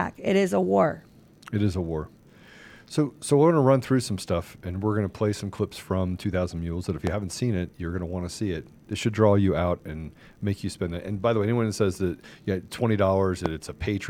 It is a war. It is a war. So, so we're going to run through some stuff, and we're going to play some clips from 2,000 Mules. That if you haven't seen it, you're going to want to see it. It should draw you out and make you spend it. And by the way, anyone that says that you had twenty dollars that it's a Patriot